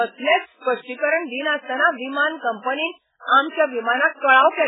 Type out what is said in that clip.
कसलेंच स्पश्टीकरण दिनासतना विमान कंपनीन आमच्या विमानाक कळाव केलो.